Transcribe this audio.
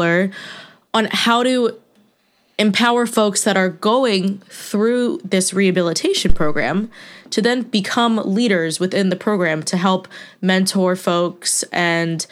on how to empower folks that are going through this rehabilitation program to then become leaders within the program to help mentor folks and